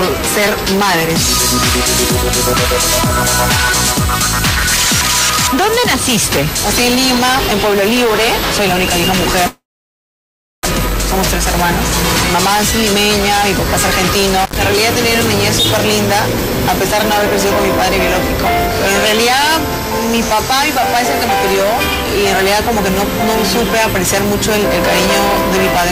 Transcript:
ser madres. ¿Dónde naciste? Nací en Lima, en Pueblo Libre. Soy la única hija mujer. Somos tres hermanos. Mi mamá es limeña, mi papá es argentino. En realidad tenía una niñez súper linda, a pesar de no haber crecido con mi padre biológico. en realidad mi papá, mi papá es el que me crió y en realidad como que no, supe apreciar mucho el, cariño de mi